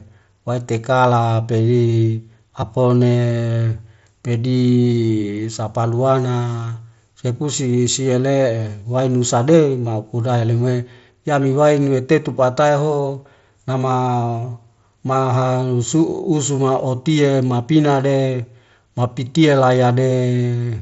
waitekala peli apone pedi sapanwana sepusi sie le'e wainusa de mau kudail le me ya liwai newe tetuk watai ho ho nama mahanusu'u usu mah o'tien ma pina de mapitia layade